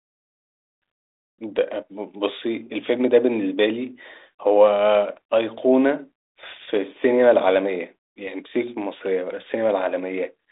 ده- بصي الفيلم ده بالنسبة لي هو أيقونة في السينما العالمية يعني مش المصرية بقى السينما العالمية